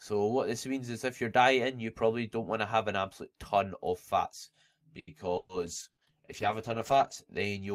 So what this means is if you're dieting, you probably don't want to have an absolute ton of fats because if you have a ton of fats, then you'll